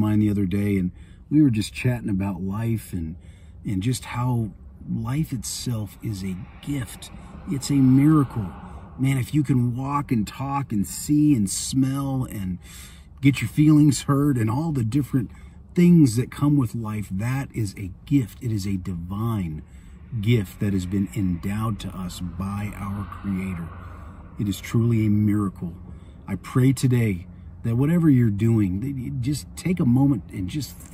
mine the other day, and we were just chatting about life and, and just how life itself is a gift. It's a miracle man, if you can walk and talk and see and smell and get your feelings heard and all the different things that come with life, that is a gift. It is a divine gift that has been endowed to us by our Creator. It is truly a miracle. I pray today that whatever you're doing, just take a moment and just